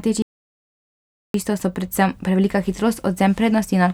najtežjih motoristov so predvsem prevelika hitrost, odvzem prednosti in